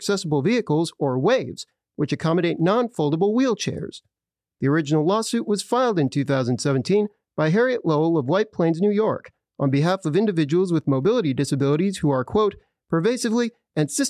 accessible vehicles, or WAVs, which accommodate non foldable wheelchairs. The original lawsuit was filed in 2017 by Harriet Lowell of White Plains, New York, on behalf of individuals with mobility disabilities who are, quote, pervasively and